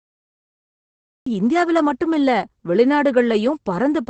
இந்தியாவில் மட்டுமில்ல, வெளிநாடுகளிலேயும் பறந்து